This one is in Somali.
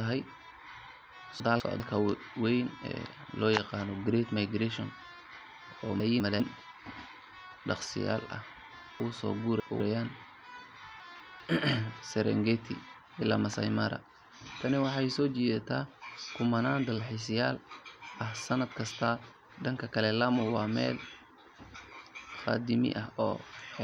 tahay socdaalka weyn ee loo yaqaano great migration oo malaayin daaqsadayaal ah ugusoo guurayaan siringeet ilaa masaai maara . Tani waxey soo jiidataa kumanaan dalxiisadayaal ah sanadkasta . Dhanka kale lamu wa meel qadiimi ah oo